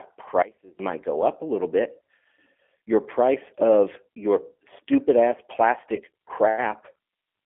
prices might go up a little bit. Your price of your stupid ass plastic crap